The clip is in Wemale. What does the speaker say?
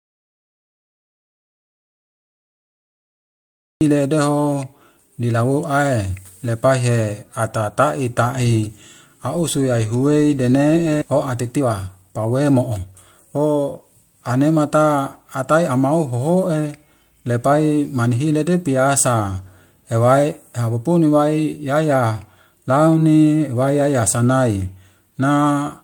manhile deho dilawu'ae lepahe ata ta'i ta'i a'u suya'i huwei dene'e ho'a titi'wa pawe'e mo'o, ho'a ne'e mata ata'i ama'u ho'o'e lepahe manhile de piasa ewai apolowai yaya laone wa yaya sanai na